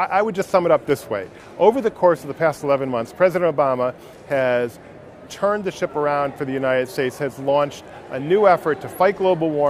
I, would just sum it up this way. Over the course of the past 11 months, President Obama has turned the ship around for the United States, has launched a new effort to fight global